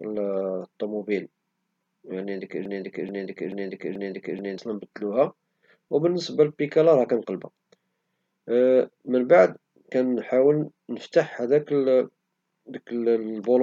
من الجهة خصنا نبدلوها، وبالنسبة للبيكالا راه كنقلبا ومن بعد كنحاول نفخ ديك البولونات